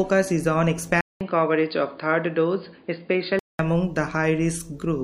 focus is on expanding coverage of third dose, especially among the high risk